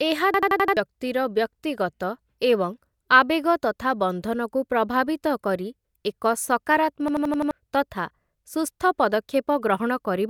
ଏହାଦ୍ୱାରା ବ୍ୟକ୍ତିର ବ୍ୟକ୍ତିଗତ ଏବଂ ଆବେଗ ତଥା ବନ୍ଧନକୁ ପ୍ରଭାବିତ କରି ଏକ ସକାରାତ୍ମକ ତଥା ସୁସ୍ଥ ପଦକ୍ଷେପ ଗ୍ରହଣ